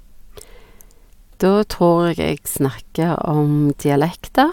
Da tror jeg jeg snakker om dialekter.